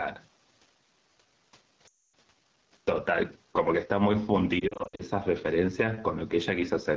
claro. Total, como que está muy fundido esas referencias con lo que ella quiso hacer.